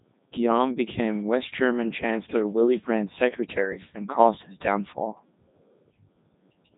Guillaume became West German chancellor Willy Brandt's secretary and caused his downfall.